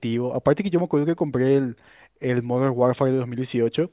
adictivo. Aparte que yo me acuerdo que compré el, el Modern Warfare de 2018,